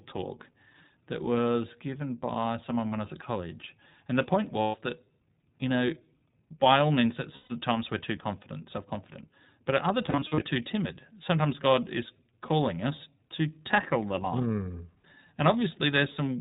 talk that was given by someone when I was at college, and the point was that you know, by all means, at some times we're too confident, self confident, but at other times we're too timid. Sometimes God is calling us to tackle the line, mm. and obviously there's some